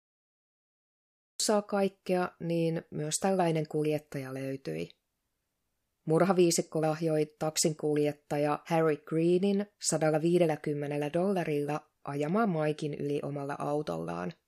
saa kaikkea, niin myös tällainen kuljettaja löytyi. Murhaviisikko lahjoi kuljettaja Harry Greenin 150 dollarilla ajamaan Maikin yli omalla autollaan.